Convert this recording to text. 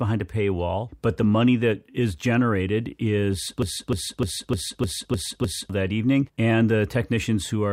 behind a paywall, but the money that is generated is split that evening and the technicians who are